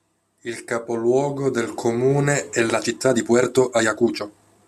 Il capoluogo del comune è la città di Puerto Ayacucho.